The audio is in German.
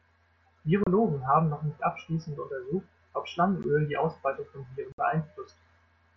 Virologen haben noch nicht abschließend untersucht, ob Schlangenöl die Ausbreitung von Viren beeinflusst.